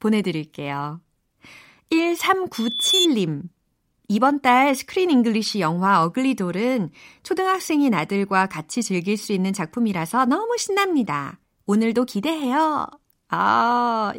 보내드릴게요. 1397님, 이번 달 스크린 잉글리시 영화 어글리돌은 초등학생인 아들과 같이 즐길 수 있는 작품이라서 너무 신납니다. 오늘도 기대해요. 아,